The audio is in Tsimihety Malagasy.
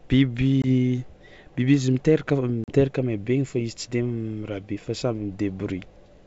Biby biby izy mitairaka mitairaka mahay be igny fao izy tsy de mirahabe fa samy midebroui.